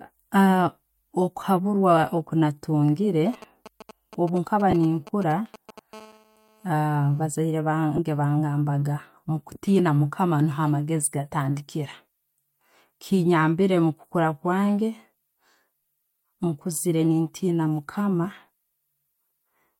Okuhabuura okanatungire, obukaaba nenkuura, abazzire bange bangambaga, mukutiina mukama nuho amagezi gatandiikira. Kinyambiire omukukura kwange, nkuziire nintiina mukama